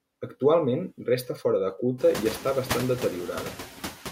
Actualment resta fora de culte i està bastant deteriorada.